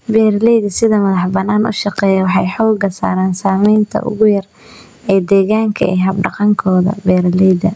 Beeralayda si madax banaan u shaqeeya waxay xooga saaraan saamaynta ugu yar ee deegaanka ee hab dhaqankooda beeralayda.